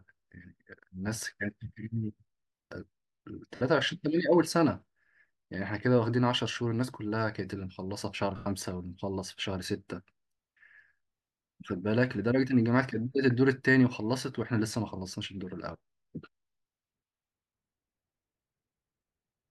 يعني الناس كانت بتقول تلاتة وعشرين تمانية أول سنة يعني احنا كده واخدين عشر شهور الناس كلها كانت اللي مخلصة في شهر خمسة واللي مخلص في شهر ستة خد بالك لدرجة إن الجامعات كانت بدأت الدور التاني وخلصت وإحنا لسه ما خلصناش الدور الأول